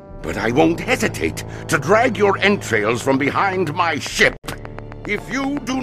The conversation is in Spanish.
but I won't hesitate to drag your entrails from behind my ship if you do